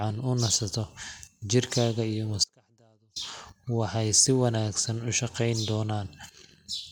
u nasato, jidhkaaga iyo waxay si wanaagsan u shaqayn doonaan.